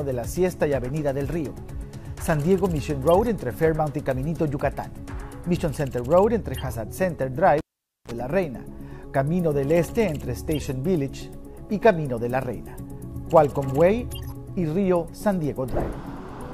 de la Siesta y Avenida del Río, San Diego Mission Road entre Fairmount y Caminito Yucatán, Mission Center Road entre Hazard Center Drive de la Reina, Camino del Este entre Station Village y Camino de la Reina, Qualcomm Way y Río San Diego Drive.